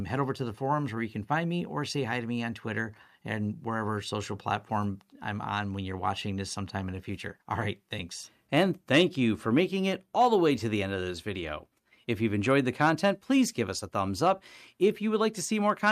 head over to the forums where you can find me or say hi to me on Twitter and wherever social platform I'm on when you're watching this sometime in the future. All right, thanks. And thank you for making it all the way to the end of this video. If you've enjoyed the content, please give us a thumbs up. If you would like to see more